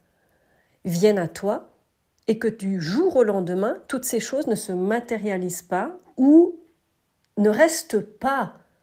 viennent à toi et que du jour au lendemain, toutes ces choses ne se matérialisent pas ou ne restent pas